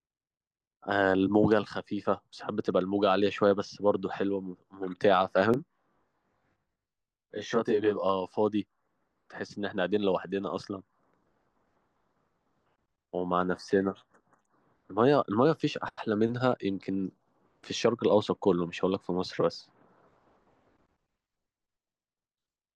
آه، الموجة الخفيفة ساعات بتبقى الموجة عالية شوية بس برضو حلوة مم- ممتعة فاهم الشاطئ بيبقى فاضي تحس إن إحنا قاعدين لوحدنا أصلا ومع نفسنا المية المية مفيش أحلى منها يمكن في الشرق الأوسط كله مش هقولك في مصر بس